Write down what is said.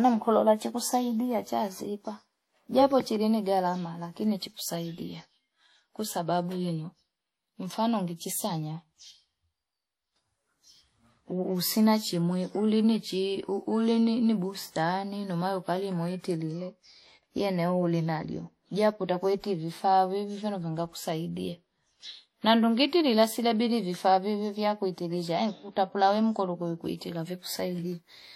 na mkulola chiku saidi ya chazi ipa. Japo chiri ni galama, lakini chiku saidi ya. Kwa sababu ino, mfano nungi chisanya. Usinachimwe, ulini chii, ulini nibustani, numayo kali mwiti liwe. Ie newo ulinalio. Japo utakuiti vifave vivyo na vinga kusaidia. Nandungiti lila sile bili vifave vivyo kuitilija. Nkuta kulawe mkuru kuitila vikusaidia.